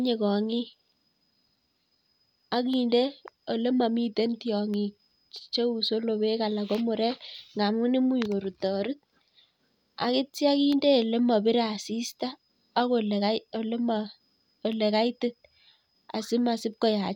kong'ik. Aginde ole mamiten tiong'ik cheu solobek anan ko murek nga amun imuch korutorut. Agitya kinde ole mapire asista, ak ole um, ole ma , ole kaitit. Asima asipkoyachakitun,